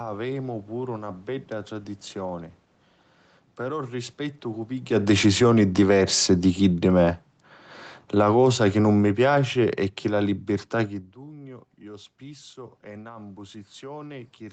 avemu puru na bedda tradizioni. Però rispettu cui pigghia dicisioni diversi di chiddi mei. La cosa chi nun mi piaci è chi la libirtà chi dugnu iu spissu è na mpusizioni chi